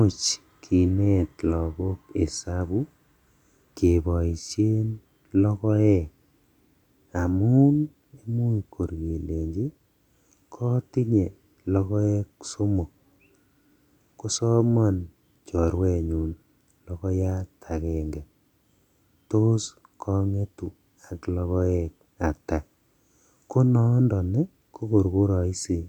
kinet lagok isabu keboishen logoek, amun imuch kor kelenjin kotinye logoek somok kosomon choruenyun logoyat agenge, tos kongetu ak logoek ata? Konondo kokor koroisi